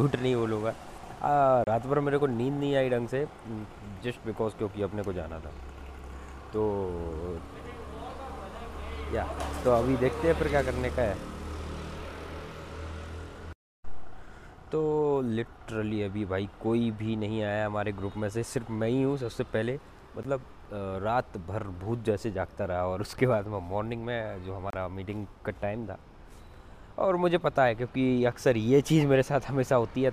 झूठ नहीं बोलूँगा रात भर मेरे को नींद नहीं आई ढंग से जस्ट बिकॉज क्योंकि अपने को जाना था तो या तो अभी देखते हैं फिर क्या करने का है तो लिटरली अभी भाई कोई भी नहीं आया हमारे ग्रुप में से सिर्फ मैं ही हूँ सबसे पहले मतलब रात भर भूत जैसे जागता रहा और उसके बाद मैं मॉर्निंग में जो हमारा मीटिंग का टाइम था और मुझे पता है क्योंकि अक्सर ये चीज़ मेरे साथ हमेशा होती है